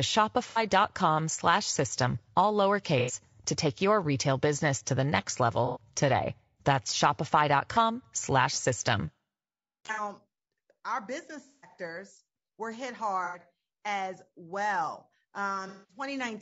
shopify.com/system all lowercase to take your retail business to the next level today. That's shopify.com/system. Now, our business sectors were hit hard as well. Um, 2019,